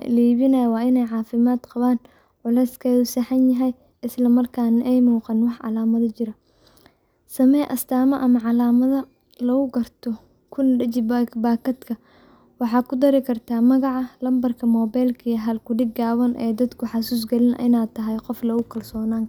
iibinayo waa inay caafimaad qabaan, culeyskooda sax yahay, islamarkaana aanay muuqan calaamado jirro. Nadaafadda guud ee meesha lagu hayo digaagga iyo meelaha lagu diyaariyo ukunta waa inay ahaato heer sare si loo hubiyo in waxyeello caafimaad aysan ku dhicin macaamiisha. Ugu dambeyn, samee astaan ama calaamad si fudud loo garto, kuna dheji baakadahaaga. Waxaad ku dari kartaa magacaaga, lambarka taleefanka, iyo halkudhig gaaban oo dadka xasuus geliya inaad tahay qof lagu kalsoon